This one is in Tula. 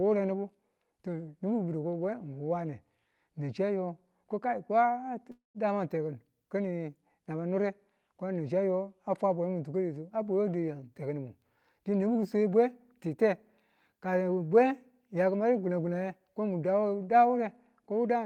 wure nibu? to nibu ki̱bi̱du ko wu bwe wu nanchi a yo ko kai ngai tekin naba nure ko ng nan shiya a yo a fwa bwe mun mi̱n tukwalitu a bwewu a dau yem teki̱n ngu nibu kiswe bwe tite ka bwe kimadu kalankulan nge ko nda dawure ko wuda